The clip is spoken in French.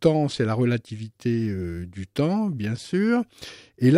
temps, c'est la relativité du temps, bien sûr. Et là,